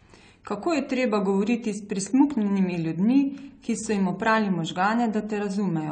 Kako je treba govoriti s prismuknjenimi ljudmi, ki so jim oprali možgane, da te razumejo?